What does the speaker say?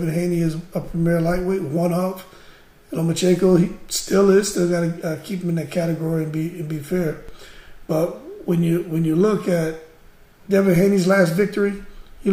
Haney is a premier lightweight, one off. Lomachenko. He still is. Still got to uh, keep him in that category and be and be fair. But when you when you look at Devin Haney's last victory, you